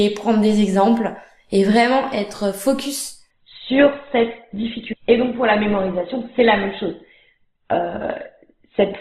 prendre des exemples et vraiment être focus sur cette difficulté. Et donc pour la mémorisation, c'est la même chose. Euh, cette